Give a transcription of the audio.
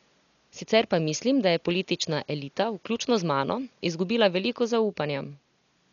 Sicer pa mislim, da je politična elita, vključno z mano, izgubila veliko zaupanja.